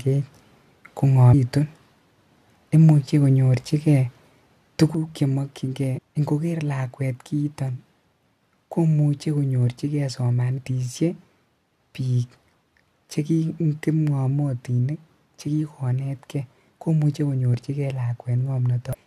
kongomegitun, imuche konyorjigee tuguk chemokyingee inkogek lakwet kiiton komuche konyorjigee somanet kinetisie bik kipngamotinik chekikonetgee komuche konyorjigee lakwet ngomnotonoton